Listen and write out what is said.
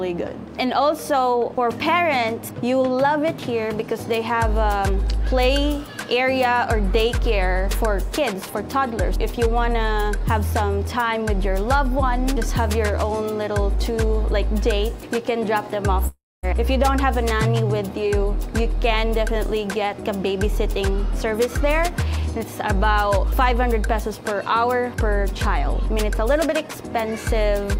good. And also for parents, you will love it here because they have a um, play area or daycare for kids, for toddlers. If you wanna have some time with your loved one, just have your own little two like date, you can drop them off If you don't have a nanny with you, you can definitely get a babysitting service there. It's about 500 pesos per hour per child. I mean, it's a little bit expensive,